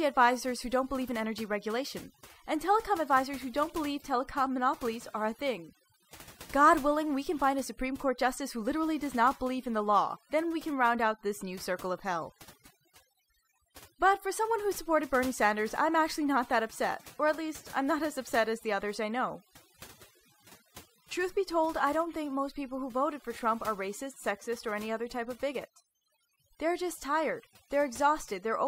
advisors who don't believe in energy regulation, and telecom advisors who don't believe telecom monopolies are a thing. God willing, we can find a Supreme Court justice who literally does not believe in the law. Then we can round out this new circle of hell. But for someone who supported Bernie Sanders, I'm actually not that upset. Or at least, I'm not as upset as the others I know. Truth be told, I don't think most people who voted for Trump are racist, sexist, or any other type of bigot. They're just tired. They're exhausted, they're